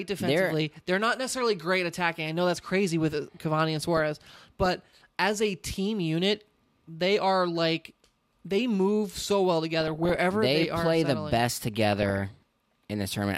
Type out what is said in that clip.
defensively. They're, they're not necessarily great attacking. I know that's crazy with uh, Cavani and Suarez, but as a team unit, they are like they move so well together wherever they, they play the best together in this tournament